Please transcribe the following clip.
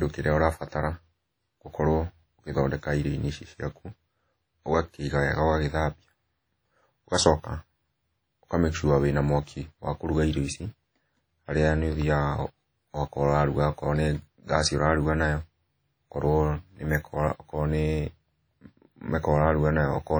ũrabatara ũgũkorwo ũkĩthondeka irio inĩ ici ciakũ, ũgakĩiga wega ũgagĩthambĩa ũgacoka ũka make sure wĩna mwaki wa kũrũga irio ici harĩa nĩ ũthĩaga ũgakora ũrarũga okorwo nĩ gas ũrarũga nayo korwo nĩ meko okoro nĩ meko ũrarũga nayo okoro